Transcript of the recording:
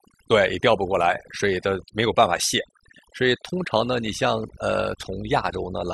对也调不过来，所以它没有办法卸。所以通常呢，你像呃从亚洲呢来